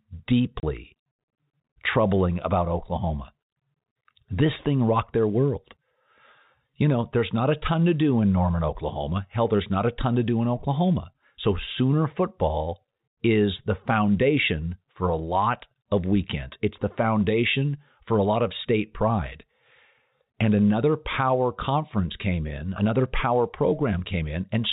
deeply troubling about Oklahoma. This thing rocked their world. You know, there's not a ton to do in Norman, Oklahoma. Hell, there's not a ton to do in Oklahoma. So Sooner football is the foundation for a lot of weekends. It's the foundation for a lot of state pride and another power conference came in, another power program came in and